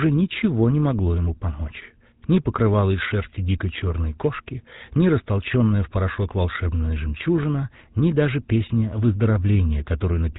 ничего не могло ему помочь. Ни покрывало из шерсти дикой черной кошки, ни растолченная в порошок волшебная жемчужина, ни даже песня выздоровления, которую